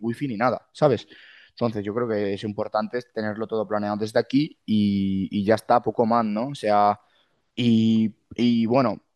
wifi, ni nada, ¿sabes? Entonces yo creo que es importante tenerlo todo planeado desde aquí y, y ya está, poco más, ¿no? O sea, y, y bueno,